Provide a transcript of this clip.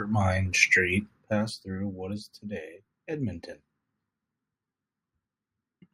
Ermine Street passed through what is today Edmonton.